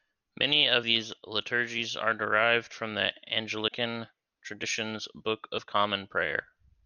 Many of these liturgies are derived from the Anglican tradition's Book of Common Prayer.